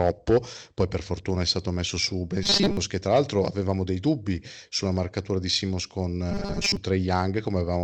troppo, poi per fortuna è stato messo su Ben Simons, che tra l'altro avevamo dei dubbi sulla marcatura di Simons Williams con, eh, su Trey Young, come avevamo